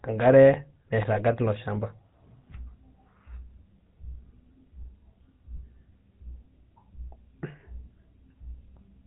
enkare nairaga teilo shamba.